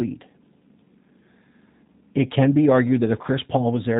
lead. It can be argued that if Chris Paul was there